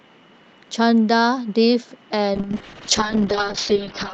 Chanda Dev and Chandrasekaran